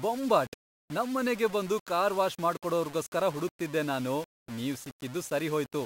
ಬೊಂಬಾಟ್! ನಮ್ಮನೆಗೇ ಬಂದು car wash ಮಾಡ್ಕೊಡೋರ್ಗೋಸ್ಕರ ಹುಡುಕ್ತಿದ್ದೆ ನಾನು, ನೀವ್ ಸಿಕ್ಕಿದ್ದು ಸರಿಹೋಯ್ತು!